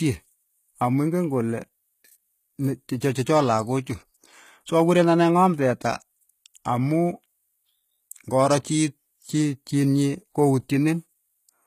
amu ingen kole ni che- che chechook lakoochu, so akure anen kole ng'oom teeta amu ng'oro chiit chiit chiinyii ko utchiniin,